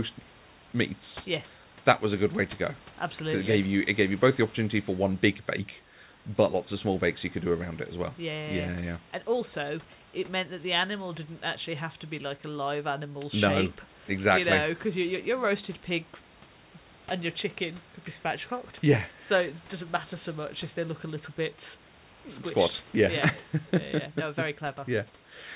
roast meats, yes, that was a good way to go. Absolutely, it gave you it gave you both the opportunity for one big bake, but lots of small bakes you could do around it as well. Yeah, yeah, yeah. And also, it meant that the animal didn't actually have to be like a live animal shape. No, exactly. You know, because your, your roasted pig and your chicken could be spatchcocked. Yeah. So it doesn't matter so much if they look a little bit squished. Squat. Yeah. Yeah. yeah, yeah. No, very clever. yeah.